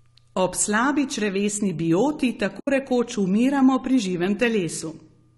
Ob slabi črevesni bioti tako rekoč umiramo pri živem telesu!